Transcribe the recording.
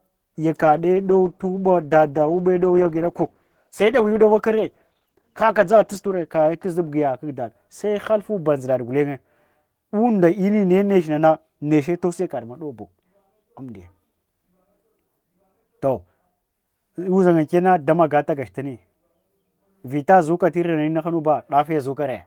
da do utu uba dada ube dohlina ko sedawi dawa kare haka dsagha yasture kaghe tazibgiya kag dadda sahar fube zhirada gulenye unda ininan neche nananeche tose yakadi madobo amdiya to ushannye ankana maga fa magach tani vita zuka tina irinana inahabu dafe